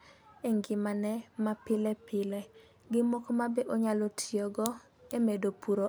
e ngima ne ma pile pile gi moko mabe onyalo tiyo go e medo puro